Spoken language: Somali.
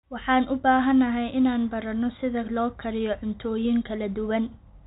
Waxaan u baahanahay inaan barano sida loo kariyo cuntooyin kala duwan.